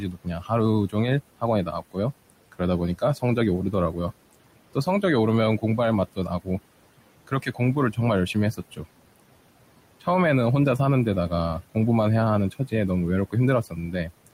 그냥 하루 종일 학원에 나왔고요. 그러다 보니까 성적이 오르더라고요. 또 성적이 오르면 공부할 맛도 나고 그렇게 공부를 정말 열심히 했었죠. 처음에는 혼자 사는 데다가 공부만 해야 하는 처지에 너무 외롭고 힘들었었는데